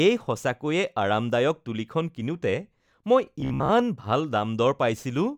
এই সঁচাকৈয়ে আৰামদায়ক তুলীখন কিনোতে মই ইমান ভাল দাম-দৰ পাইছিলোঁ